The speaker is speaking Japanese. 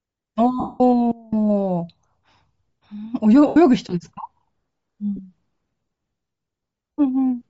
おーおー、泳、ぐ人ですかうんうん